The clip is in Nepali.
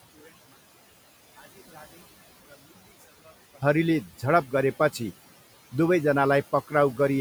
रेस्टुरेन्टमा हाजिजादे र मिल्लीसँग प्रहरीले झडप गरेपछि दुवैजनालाई पक्राउ